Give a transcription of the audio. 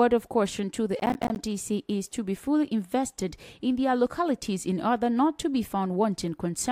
of caution to the MMDC is to be fully invested in their localities in order not to be found wanting concerning